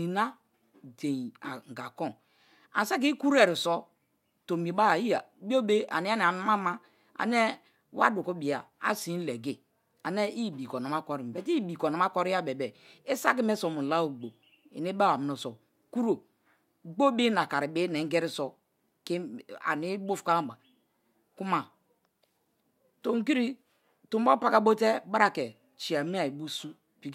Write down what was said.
ininadien anga kon. Anisaki ikurari so̱ tomi bari iya biobe ania-nia moma ane wadukubiya asin legi ane i ibi korunama korim but i ibi korinama kori ya bebe isaki mesomu la-a ogbo ini beba mineso kuro gbobi na karibi na ngeriso ani-ibufukamaba kuma tomikiri tombo pakabote bara ke̱ si̱ye̱ ami̱ebu̱ su̱ pi̱ki̱